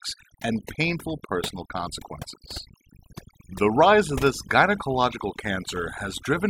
and painful personal consequences. The rise of this gynecological cancer has driven